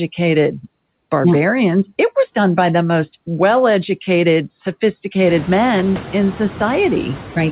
uneducated barbarians. Yeah. It was done by the most well educated, sophisticated men in society right.